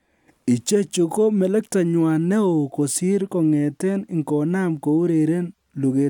Ichechu ko melektanywan nee oo kosir kong'eten ingonam koureren